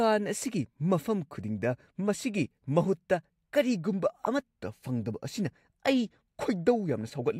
ꯑꯁꯤꯒꯤ ꯃꯐꯝ ꯈꯨꯗꯤꯡꯗ ꯃꯁꯤꯒꯤ ꯃꯍꯨꯠꯇ ꯀꯔꯤꯒꯨꯝꯕ ꯑꯃꯠꯇ ꯐꯪꯗꯕ ꯑꯁꯤꯅ ꯑꯩ ꯈꯣꯏꯗꯧ ꯌꯥꯝꯅ ꯁꯥꯎꯒꯠꯂꯤ꯫